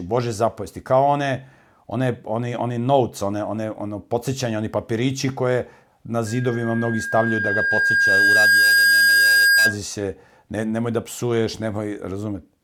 Bože zapovesti, kao one, one, one, one notes, one, one, ono podsjećanje, oni papirići koje na zidovima mnogi stavljaju da ga podsjeća, uradi ovo, nemoj ovo, pazi se, ne, nemoj da psuješ, nemoj, razumete.